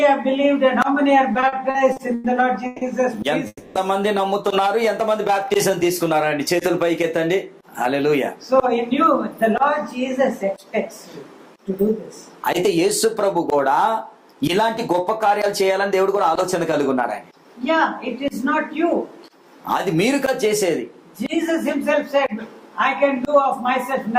ఎంతమంది నమ్ముతున్నారు ఎంతమంది బాప్టిజం తీసుకున్నారండి చేతుల పైకి ఎత్తండి hallelujah so in you the Lord Jesus expects to do this అయితే యేసు ప్రభు కూడా ఇలాంటి గొప్ప కార్యాలు చేయాలని దేవుడు కూడా ఆలోచన కలిగి ఉన్నాడు yeah it is not you అది మీరు కాదు చేసేది Jesus himself said I can do of my self